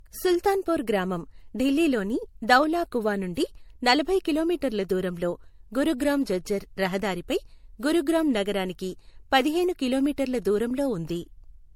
సుల్తాన్పూర్ గ్రామం ఢిల్లీలోని ధౌలా కువా నుండి నలభై కిలోమీటర్ల దూరంలో, గురుగ్రామ్ ఝజ్జర్ రహదారిపై గురుగ్రామ్ నగరానికి పదిహేను కిలోమీటర్ల దూరంలో ఉంది.